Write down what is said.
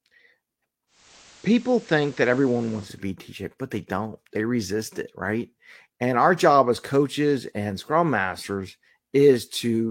people think that everyone wants to be T shaped, but they don't. They resist it, right? And our job as coaches and scrum masters is to